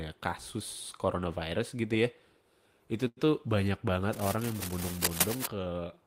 kasus coronavirus gitu ya. Itu tuh banyak banget orang yang berbondong-bondong ke